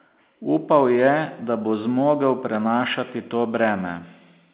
Upal je, da bo zmogel prenašati to breme.